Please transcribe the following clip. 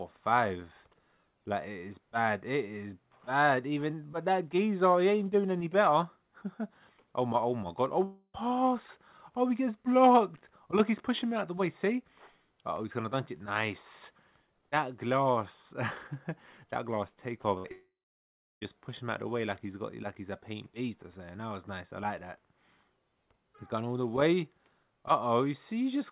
for 5. Like, it is bad. It is bad. Even, but that geezer, he ain't doing any better. oh, my, oh, my God. Oh, pass. Oh, he gets blocked. Oh, look, he's pushing me out the way, see? Oh, he's going to dunk it. Nice. That glass, that glass takeover is just push him out of the way like he's got like he's a paint beast or something? That was nice. I like that. He's gone all the way. Uh oh, you see, you just